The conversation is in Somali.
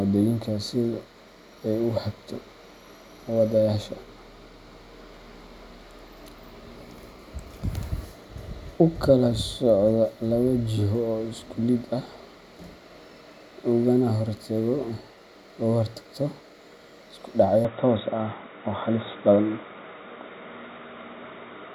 waddooyinka si ay u hagto wadeyaasha, u kala soocdo laba jiho oo isku lid ah, ugana hortagto isku dhacyo toos ah oo halis badan.